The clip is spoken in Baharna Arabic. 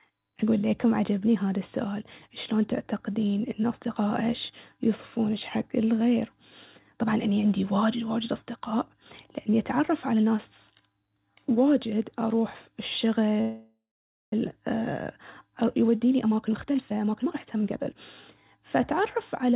أقول ليكم عجبني هذا السؤال: شلون تعتقدين إن أصدقاءش يوصفونش حق الغير؟ طبعاً أني عندي واجد واجد أصدقاء، يعني أتعرف على ناس واجد، أروح الشغل أ- يوديني أماكن مختلفة، أماكن ما رحتها من قبل. فأتعرف